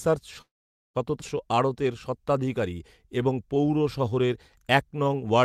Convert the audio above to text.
“messrs সততা মৎস্য আড়ৎ”এর স্বত্বাধিকারী এবং পৌর শহরের এক নং